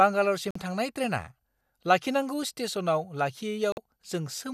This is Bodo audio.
बांगाल'रसिम थांनाय ट्रेनआ लाखिनांगौ स्टेस'नाव लाखियैयाव जों